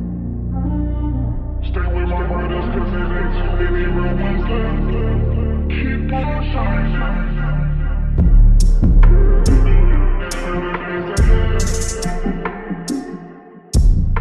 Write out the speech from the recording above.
Stay with my ain't too many real ones left Keep on shining